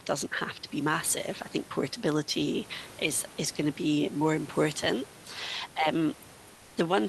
doesn't have to be massive. I think portability is is going to be more important. Um, the one